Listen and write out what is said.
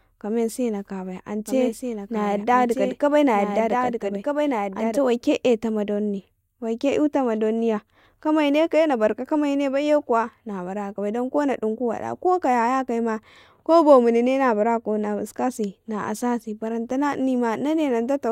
ka men sena ka bai ance na yaddadi ka duka bai na yaddadi ka duta bai, ance waike eta ma dunne waike luta ma donga ka mainekayae na barka kamaine bai ye kuwa nabaraka bai dan kuna dunku waɗa ko ka yaya kai mako bo minine na bara bai na buskasi, na asasi barantanama inane nanta